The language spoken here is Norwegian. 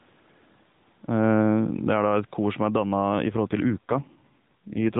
Det er da et kor som er danna i forhold til UKA i